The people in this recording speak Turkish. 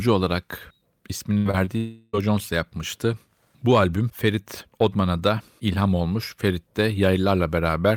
olarak ismini verdiği Joe Jones'la yapmıştı. Bu albüm Ferit Odman'a da ilham olmuş. Ferit de yaylılarla beraber